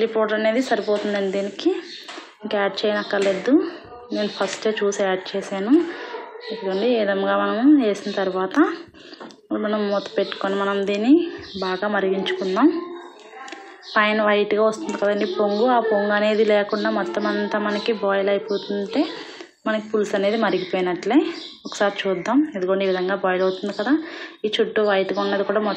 powder అనేది సరిపోతుందండి దీనికి ఇంకా యాడ్ చేయనక్కర్లేదు నేను ఫస్టే చూసి యాడ్ చేశాను ఇదిగోండి ఏ విధంగా మనం వేసిన తర్వాత మనం మూత పెట్టుకొని మనం దీన్ని బాగా మరిగించుకుందాం పైన వైట్గా వస్తుంది కదండి పొంగు ఆ పొంగు అనేది లేకుండా మొత్తం అంతా మనకి బాయిల్ అయిపోతుంటే మనకి పులుసు అనేది మరిగిపోయినట్లే ఒకసారి చూద్దాం ఇదిగోండి ఈ విధంగా బాయిల్ అవుతుంది కదా ఈ చుట్టూ వైట్గా ఉన్నది కూడా